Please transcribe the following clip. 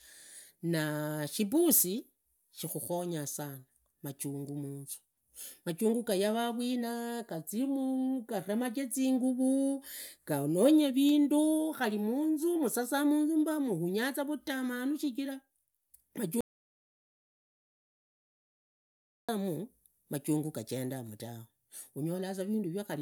Na shipusi shikhukhonya sana majungu manzu, majungu gayavaa vwina gazimuu gavemaganye zinguvuu, gaonyonye vindu khari munzu yumu musasa munzu ta muhonyaza vutamanu shichira majungu shivezamu majangu gajendamu tawe. Unyolaza vindu vuzwa,